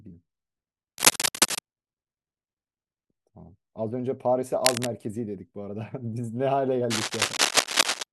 gideyim. Tamam. Az önce Paris'e az merkezi dedik bu arada. Biz ne hale geldik ya.